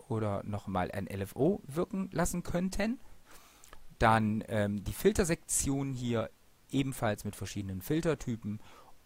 oder nochmal ein LFO wirken lassen könnten. Dann ähm, die Filtersektion hier ebenfalls mit verschiedenen Filtertypen